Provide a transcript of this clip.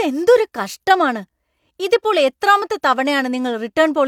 ഇതെന്തൊരു കഷ്ടമാണ്! ഇതിപ്പോൾ എത്രാമത്തെ തവണയാണ് നിങ്ങൾ റിട്ടേൺ